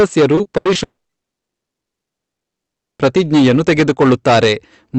ಸದಸ್ಯರು ಪರಿಶುದ್ಧತೆ, ಪ್ರತಿಜ್ಞೆಯನ್ನು ತೆಗೆದುಕೊಳ್ಳುತ್ತಾರೆ